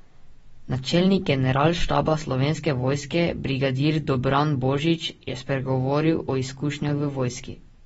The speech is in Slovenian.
Načelnik generalštaba Slovenske vojske, brigadir Dobran Božič, je spregovoril o izkušnjah v vojski.